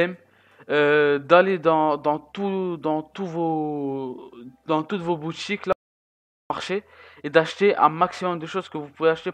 euh, d'aller dans, tout, vos, dans toutes vos boutiques, là, marchés, et d'acheter un maximum de choses que vous pouvez acheter